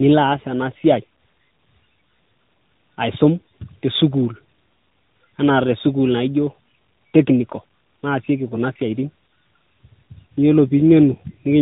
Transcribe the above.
nilo aas ena siai aisum tesukul enaa tesukul naijo technical nasieki kuna siaitin yiolo ping'enu